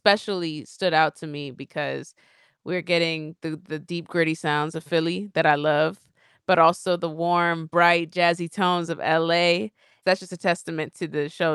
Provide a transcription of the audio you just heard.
especially stood out to me because we're getting the, the deep, gritty sounds of Philly that I love, but also the warm, bright, jazzy tones of LA. That's just a testament to the show's